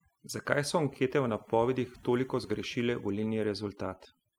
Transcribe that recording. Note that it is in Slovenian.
Zakaj so ankete v napovedih toliko zgrešile volilni rezultat?